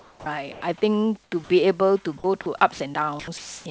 right I think to be able to go to ups and downs you